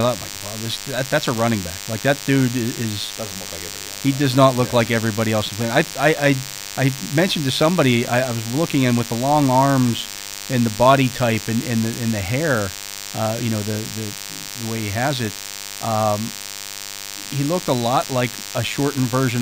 thought. I'm like, wow, this that, that's a running back. Like that dude is doesn't look like everybody else. He does not look yeah. like everybody else in the I I I, I mentioned to somebody I, I, was looking in with the long arms and the body type and in the, in the hair, uh, you know the the the way he has it. Um, he looked a lot like a shortened version